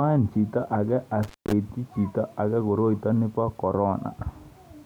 chito age asikuityi chito age koroita nito bo korona